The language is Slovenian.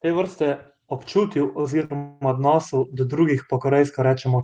Te vrste občutju oziroma odnosu do drugih po korejsko rečemo čong.